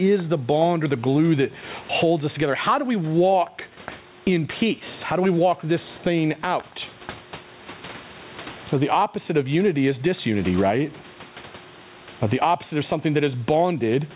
is the bond or the glue that holds us together? How do we walk in peace? How do we walk this thing out? Well, the opposite of unity is disunity, right? Uh, the opposite of something that is bonded